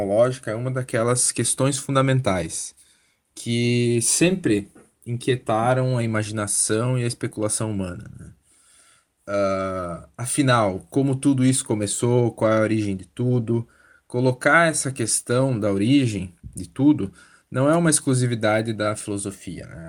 cosmológica é uma daquelas questões fundamentais que sempre inquietaram a imaginação e a especulação humana. Né? Uh, afinal, como tudo isso começou, qual é a origem de tudo? Colocar essa questão da origem de tudo não é uma exclusividade da filosofia. Né?